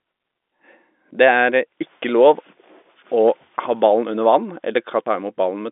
Det er ikke lov å ha ballen under vann eller ka ta imot ballen